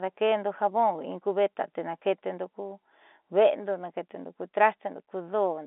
daakeendo jabón in cubeta te naake'etendo ku kuve'endo ku trastendo ku do'ondo